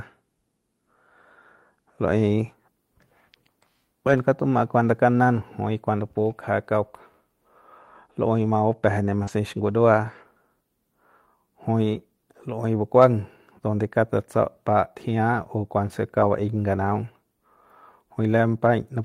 lu'uey ben kauk tuma'a kuando kauk nan jui kuando pu bak'ja kauk lu'uey ma bupeje ne masix ngurua jui lu'uey bukuang donde kauk tatsau paat jia o kuanse kauk baeiñ nganaung jui lem paiñ napu